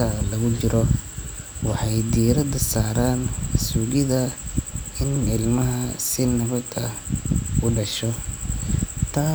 lagu jiro waxay diiradda saaraan sugidda in ilmaha si nabad ah u dhasho, taas